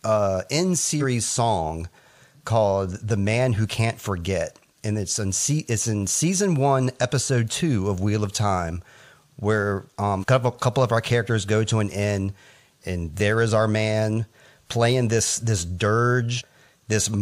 uh, in series song called "The Man Who Can't Forget," and it's in se- it's in season one, episode two of Wheel of Time, where um, a couple of our characters go to an inn, and there is our man playing this this dirge this